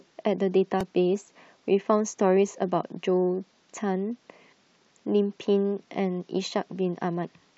at the database we found stories about Zhou Can Lim Pin and Ishak Bin Ahmad